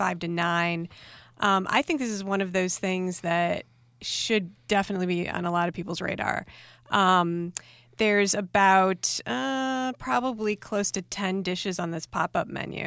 5 to 9. Um, I think this is one of those things that should definitely be on a lot of people's radar. Um, there's about uh, probably close to 10 dishes on this pop up menu.